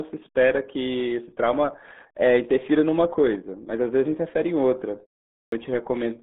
se espera que esse trauma eh, interfira numa coisa, mas às vezes interfere em outra. Então, eu te recomendo